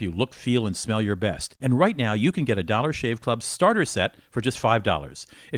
you look, feel, and smell your best. And right now, you can get a Dollar Shave Club starter set for just $5. It